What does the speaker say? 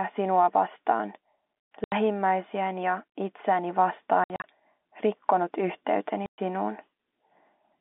sinua vastaan, lähimmäisiäni ja itseäni vastaan ja rikkonut yhteyteni sinuun.